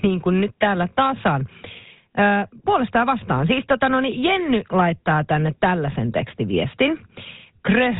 niin kuin nyt täällä tasan. Ö, puolestaan vastaan. Siis tota, no niin, Jenny laittaa tänne tällaisen tekstiviestin. Kröhöm,